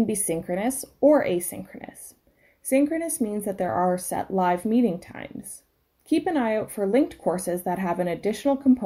be synchronous or asynchronous. Synchronous means that there are set live meeting times. Keep an eye out for linked courses that have an additional component